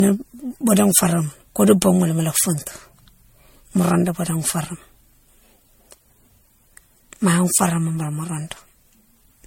boudou foréma koudou bougha ma mola foutou, mo roudou boudou foréma mah foréma bourou mo roudou.